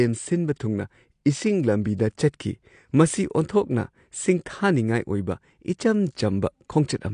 ꯁꯤꯟꯕ ꯊꯨꯡꯅ ꯏꯁꯤꯡ ꯂꯝꯕꯤꯗ ꯆꯠꯈꯤ ꯫ ꯃꯁꯤ ꯑꯣꯟꯊꯣꯛꯅ ꯁꯤꯡꯊꯥꯅꯤꯡꯉꯥꯏ ꯑꯣꯏꯕ ꯏꯆꯝ-ꯆꯝꯕ ꯈꯣꯡꯆꯠ